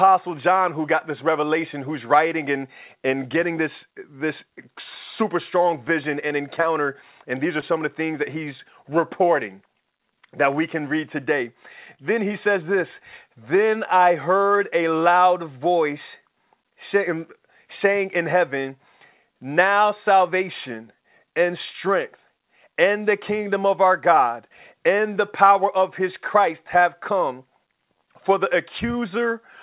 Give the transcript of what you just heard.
Apostle John who got this revelation, who's writing and, and getting this, this super strong vision and encounter. And these are some of the things that he's reporting that we can read today. Then he says this Then I heard a loud voice saying, saying in heaven, Now salvation and strength and the kingdom of our God and the power of his Christ have come. For the accuser